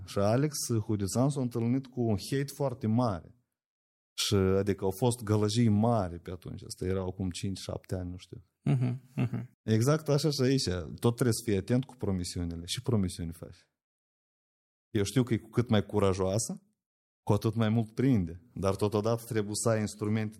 Și Alex Hudisan s-a întâlnit cu un hate foarte mare. Și adică au fost gălăjii mari pe atunci. Asta erau acum 5-7 ani, nu știu. Uh-huh, uh-huh. Exact așa și aici. Tot trebuie să fii atent cu promisiunile. Și promisiuni faci. Eu știu că e cu cât mai curajoasă, cu atât mai mult prinde. Dar totodată trebuie să ai instrumente